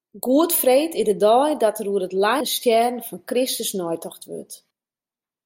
Goedfreed is de dei dat oer it lijen en stjerren fan Kristus neitocht wurdt.